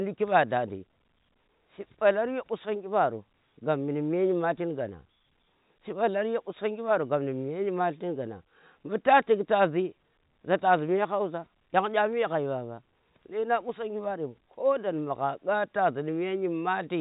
nduki ba shi mbalar ye qusangi mbaro gapmi nu me nyimalti gana mbu ta tik tazi za tazi me hausa yan kya me xhai mba ba lendang qusongi mba remu koda nu maghamkha tazi mu me nyimalti